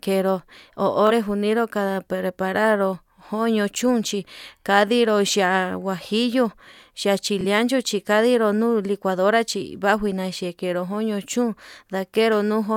yakenruu huu onre njunido kada prepararó koño chún chí, kandiro ya'á huajillo ya'á chile ancho chi kandiró nuu licuadora chí bajuina chindakeru kuño chun ndakeru nuu